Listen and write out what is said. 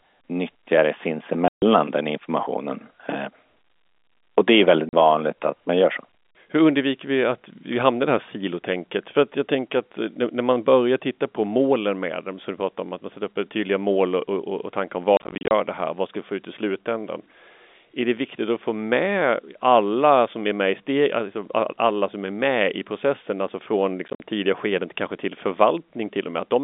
nyttjar sinsemellan den informationen. Eh, och det är väldigt vanligt att man gör så. Hur undviker vi att vi hamnar i det här silotänket? För att jag tänker att eh, när man börjar titta på målen med dem, så du pratar om att man sätter upp tydliga mål och, och, och tankar om varför vi gör det här, vad ska vi få ut i slutändan? är det viktigt att få med alla som är med i steg, alltså alla som är med i processen, alltså från liksom tidiga skeden till, kanske till förvaltning till och med, att de